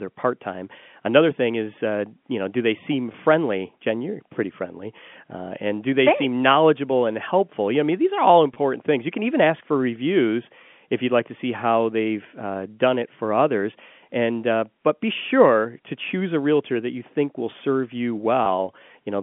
they're part time. Another thing is, uh, you know, do they seem friendly? Jen, you're pretty friendly. Uh, and do they Thanks. seem knowledgeable and helpful? You know, I mean, these are all important things. You can even ask for reviews if you'd like to see how they've uh, done it for others. And uh, but be sure to choose a realtor that you think will serve you well. You know,